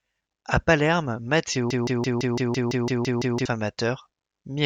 À Palerme, Matteo amateur,